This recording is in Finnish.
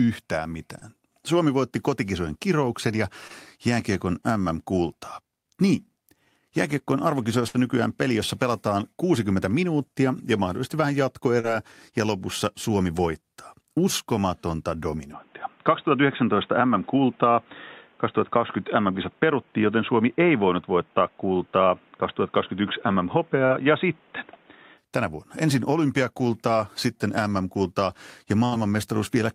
yhtään mitään. Suomi voitti kotikisojen kirouksen ja jääkiekon MM-kultaa. Niin, jääkiekko on arvokisoissa nykyään peli, jossa pelataan 60 minuuttia ja mahdollisesti vähän jatkoerää ja lopussa Suomi voittaa. Uskomatonta dominointia. 2019 MM-kultaa 2020 MM-kisat peruttiin, joten Suomi ei voinut voittaa kultaa, 2021 MM-hopeaa ja sitten tänä vuonna. Ensin olympiakultaa, sitten MM-kultaa ja maailmanmestaruus vielä